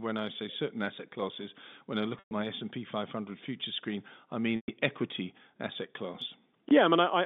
when I say certain asset classes, when I look my S and P 500 future screen, I mean the equity asset class. Yeah, I mean, I,